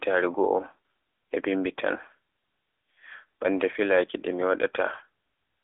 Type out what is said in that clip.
goo e bimbi tan. Banda filaaki ki mi waɗaata